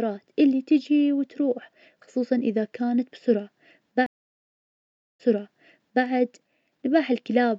اللي تيجي وتروح, خصوصاً إذا كانت بسرعة, بعد نباح الكلاب